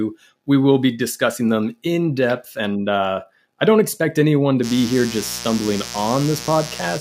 we will be discussing them in depth. And uh, I don't expect anyone to be here just stumbling on this podcast,